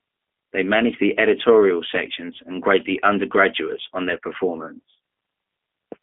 They manage the editorial sections and grade the undergraduates on their performance.